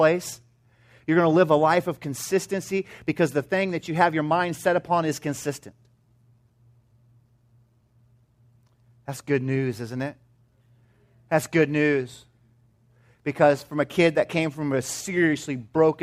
place. You're going to live a life of consistency because the thing that you have your mind set upon is consistent. That's good news, isn't it? That's good news. Because from a kid that came from a seriously broken